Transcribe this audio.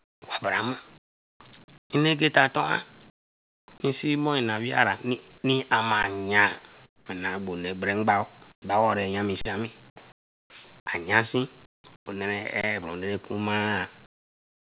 obari amo. Nnegeta toran reinse more nne aweera rein amayan bae gbo nne gbere nbao that one ra yemisee ami ayansi onee ra eyeeh bro onee rai kuma ah